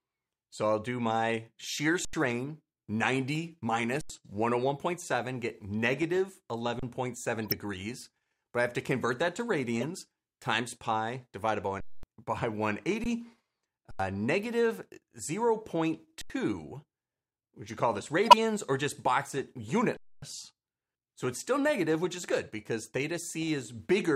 So I'll do my shear strain, 90 minus 101.7, get negative 11.7 degrees. But I have to convert that to radians times pi divided by, 180, uh, negative 0.2. Would you call this radians or just box it unitless? So it's still negative, which is good because theta C is bigger